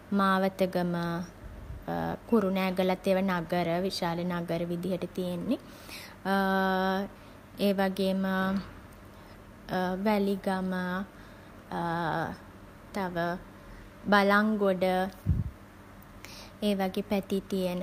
මාවතගම කුරුණෑගලත් ඒවා නඟර විශාල නඟර විදිහට තියෙන්නේ. ඒ වගේම වැලිගම තව බලන්ගොඩ ඒ වගේ පැති තියනවා.